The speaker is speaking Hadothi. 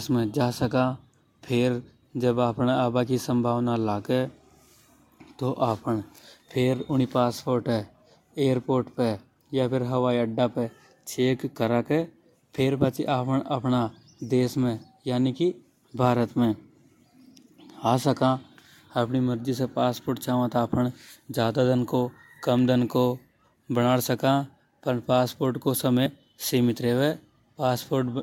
जा सका। फेर आफ़न ये आबा की संभावना लागे तो आफ़न उन पासपोर्ट ये, एयरपोर्ट पे, या हवाई हड्डा पे चेक करा के। पाछी आपन अपना देश यानि भारत आ सका। अपनी मर्जी से आपन पासपोर्ट ये कम दन को, या ज्यादा दन को बनाड़ सका। पण पासपोर्ट को समय सीमित रेवे।